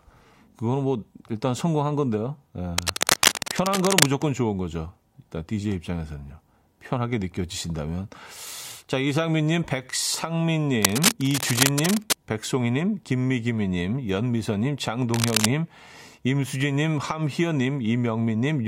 그거는 뭐 일단 성공한 건데요. 예. 편한 거는 무조건 좋은 거죠. 일단 DJ 입장에서는요. 편하게 느껴지신다면. 자, 이상민님, 백상민님, 이주진님, 백송이님, 김미기미님, 연미선님, 장동혁님, 임수진님, 함희연님, 이명민님,